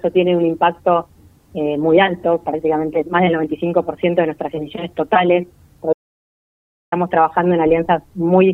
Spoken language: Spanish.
tiene un impacto eh, muy alto, prácticamente más del 95% de nuestras emisiones totales provienen estamos trabajando en alianzas muy,